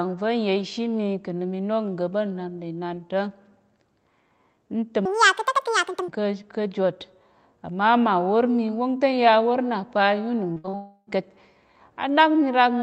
va̱ n ya ishi mi kà̱ nnəm inok nga̱ɓa̱n nnap nlà inan ta̱, n təm n yà ka̱ ta̱ ka̱t, ka̱ nyà kà̱ ntəm ka̱ jot, à má mà wor mi, n wóng te nya awór na pa, n nyi unəm va̱ ka̱t. Á ɗak mi rak n